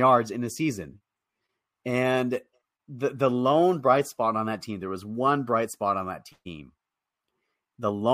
yards in a season. And the, the lone bright spot on that team, there was one bright spot on that team. The lone